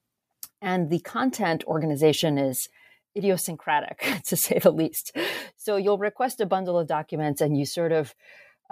And the content organization is idiosyncratic, to say the least. So you'll request a bundle of documents and you sort of